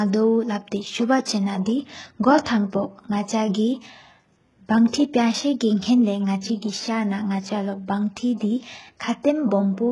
བང་ཐི་ས་སྔོན་མ་ཕང་དོན་ལབ་ཏེ་སྦོཨ་ཆ་ན་དི། གོ་དང་པོ་ནག་ཆ་གི་བངས་ཐི་ཕང་ས་གི་འགུ་གཟིགས། ནག་ཆ་གི་ནག་ཅི་ས་ན་བང་ཐི་དི།